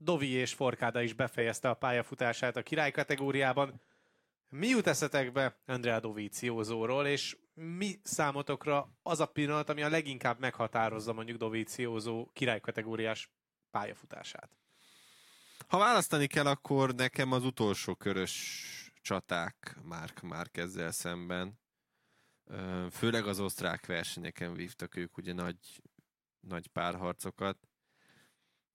Dovi és Forkáda is befejezte a pályafutását a király kategóriában. Mi jut eszetekbe Andrea dovizioso és mi számotokra az a pillanat, ami a leginkább meghatározza mondjuk király királykategóriás pályafutását? Ha választani kell, akkor nekem az utolsó körös csaták Márk már ezzel szemben. Főleg az osztrák versenyeken vívtak ők ugye nagy, nagy párharcokat.